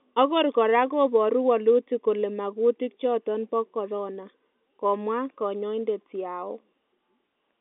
Akor kora koparu walutik kole ma kutik choton o corona. Komwa kanyoindet Yao